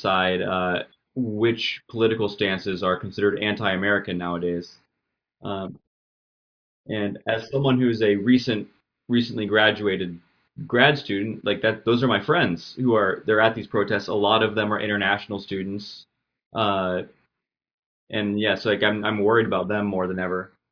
decide uh, which political stances are considered anti-American nowadays. Um, and as someone who is a recent, recently graduated grad student, like that, those are my friends who are they're at these protests. A lot of them are international students, uh, and yeah, so like I'm I'm worried about them more than ever.